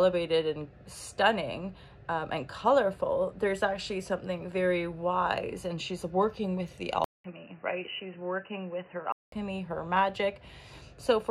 elevated and stunning, um, and colorful, there's actually something very wise, and she's working with the alchemy, right? She's working with her alchemy, her magic. So, for